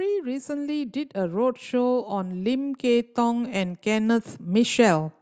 recently did a roadshow on Lim Kay Tong and Kenneth Mitchell